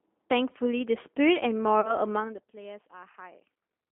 thankfully the spirit and morale among the players are high